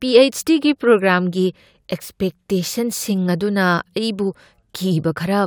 ꯄꯤ. H. D. ꯄ꯭ꯔꯣꯒ꯭ꯔꯥꯝꯒꯤ ꯑꯦꯛꯁꯄꯦꯛꯇꯦꯁꯟꯁꯤꯡ ꯑꯗꯨꯅ ꯑꯩꯕꯨ ꯀꯤꯕ ꯈꯔ